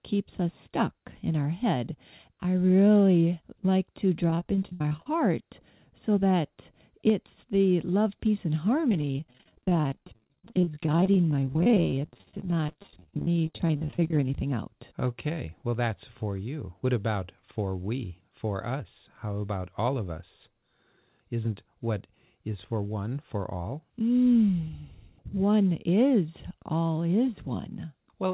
keeps us stuck in our head. I really like to drop into my heart so that it's the love, peace, and harmony that is guiding my way. It's not me trying to figure anything out. Okay. Well, that's for you. What about for we, for us? How about all of us? Isn't what is for one for all? Mm, one is, all is one. Well,